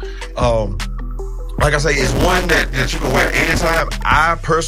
motherfucker. Um like I say, it's one that, that you can wear anytime. I personally